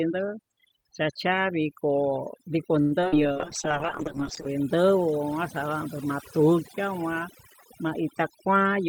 chachavi ko'ó kondo yo'o xavando maxukugo ho axadanto matuchia ma'a ma'a itá kuan